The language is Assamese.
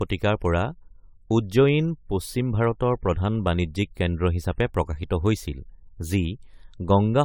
শতিকাৰ পৰা উজ্জয়িন পশ্চিম ভাৰতৰ প্ৰধান বাণিজ্যিক কেন্দ্ৰ হিচাপে প্ৰকাশিত হৈছিল, যি গংগা